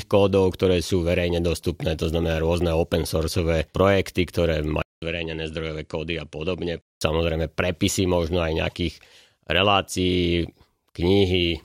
kódov, ktoré sú verejne dostupné, to znamená rôzne open sourceové projekty, ktoré majú zverejnené zdrojové kódy a podobne, plus samozrejme prepisy možno aj nejakých relácií, knihy.